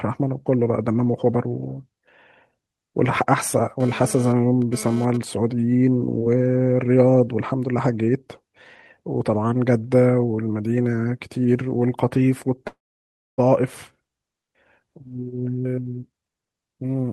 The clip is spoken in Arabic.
الأحمر وكله بقى دمام وخبر و- والأحساء والحسا زي ما هم بيسموها السعوديين والرياض والحمد لله حجيت وطبعا جدة والمدينة كتير والقطيف والطائف و- مم،